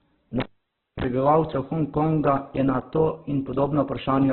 Na prebivalcev Hong Konga je na to in podobna vprašanja